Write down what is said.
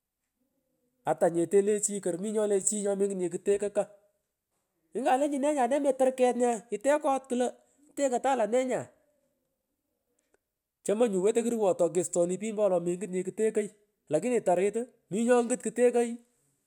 atanyere le chi kor i nyole chi nyomengut nye ktekoy kogh nyngounsi nee nya nemetoy ket nya itek kot klo tekey tang lonee nyaa chomoy nya wetoi kuruwotoy kestoni pich ompo wolo mengut nye kteko lakini tanta mi nyongut ktekoy